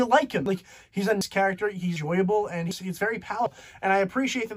like him. Like, he's a nice character. He's enjoyable. And just, it's very palatable. And I appreciate that